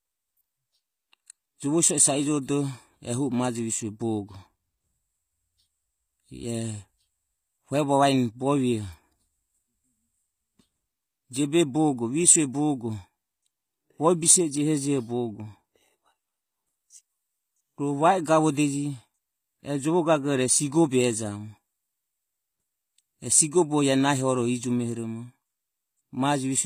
E jovo siso e sa ijovodo ro ehu o maje visue bogo iae hue mae bogo jiobe bogo visue bogo bovie bise e jehejeho bogo rohu va i gavodeje. E jovo gagore sigobe e jamu e sigoboho nahi oroho ijumehoromo majo visue